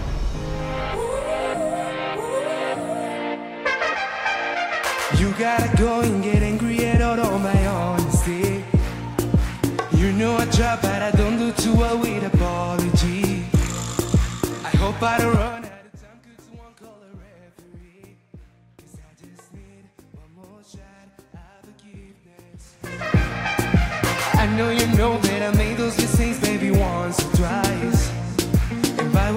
gotta go and get angry at all my honesty. You know I try, but I don't do too well with apology. I hope I don't run out of time, cause one call a referee. Cause I just need one more shot at forgiveness. I know you know that I made those mistakes, baby.